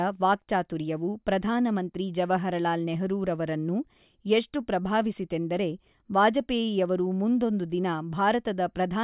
ವಾಕ್ಚಾತುರ್ಯವು ಪ್ರಧಾನ ಮಂತ್ರಿ ಜವಾಹರಲಾಲ್ ನೆಹರೂರವರನ್ನು ಎಷ್ಟು ಪ್ರಭಾವಿಸಿತೆಂದರೆ, ವಾಜಪೇಯಿಯವರು ಮುಂದೊಂದು ದಿನ ಭಾರತದ